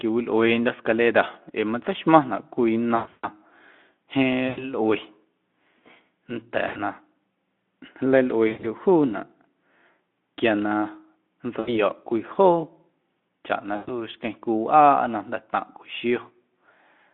quiwilꞌueeꞌndyo scalera ee matseixmaⁿnaꞌ cwii nnom na jeeⁿ lꞌue nnda̱a̱ na nleilꞌueeꞌndyuꞌ juunaꞌ quia na nntseiyo̱ꞌ cwii joo chaꞌ na nlꞌuu xqueⁿ cwii wꞌaa aa na jnda̱ taⁿꞌ cwii xio